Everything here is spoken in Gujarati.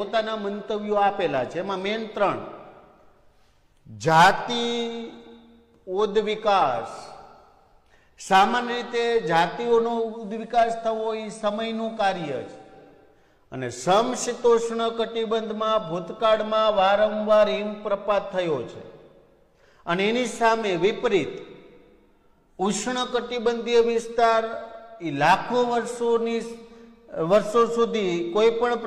પોતાના મંતવ્યો આપેલા છે એમાં મેન ત્રણ જાતિ ઉદ સામાન્ય રીતે જાતિઓનો વિકાસ થવો એ સમયનું કાર્ય છે અને સમશીતોષ્ણ કટિબંધમાં ભૂતકાળમાં વારંવાર હિમપ્રપાત થયો છે અને એની સામે વિપરીત ઉષ્ણ કટિબંધીય વિસ્તાર એ લાખો વર્ષોની વર્ષો સુધી કોઈ પણ